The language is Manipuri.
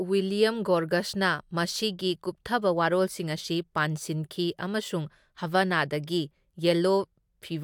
ꯋꯤꯂꯤꯌꯝ ꯒꯣꯔꯒꯁꯅ ꯃꯁꯤꯒꯤ ꯀꯨꯞꯊꯕ ꯋꯥꯔꯣꯜꯁꯤꯡ ꯑꯁꯤ ꯄꯥꯟꯁꯤꯟꯈꯤ ꯑꯃꯁꯨꯡ ꯍꯕꯥꯅꯥꯗꯒꯤ ꯌꯦꯂꯣ ꯐꯤꯕꯔ